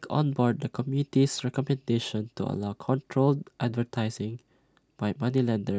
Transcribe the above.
on board the committee's recommendation to allow controlled advertising by moneylenders